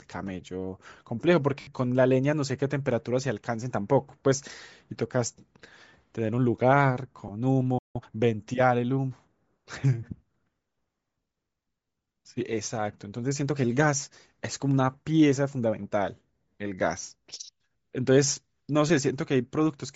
camello complejo, porque con la leña no sé qué temperatura se alcancen tampoco. Pues, y tocas tener un lugar con humo, ventear el humo. Sí, exacto. Entonces siento que el gas es como una pieza fundamental, el gas. Entonces, no sé, siento que hay productos